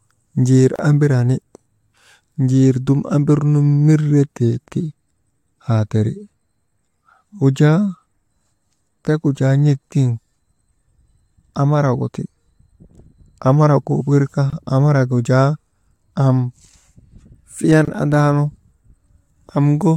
njiir ambirani njiir ambirnu miretee ti, aa tiri wujaa tegu jaa n̰ek tiŋ, amaragu ti, amaragu wirka amaragu jaa am fizan andaanu amgu